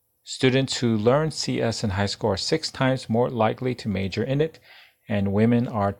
Students who learn CS in high school are six times more likely to major in it, and women are